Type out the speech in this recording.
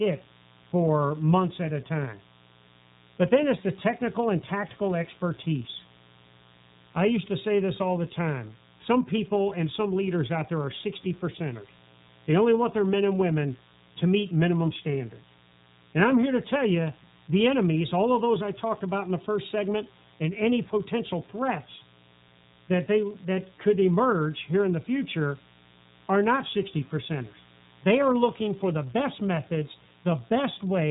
kit for months at a time. But then it's the technical and tactical expertise. I used to say this all the time. Some people and some leaders out there are 60 percenters. They only want their men and women to meet minimum standards. And I'm here to tell you the enemies, all of those I talked about in the first segment, and any potential threats that they that could emerge here in the future are not 60 percenters. They are looking for the best methods, the best way,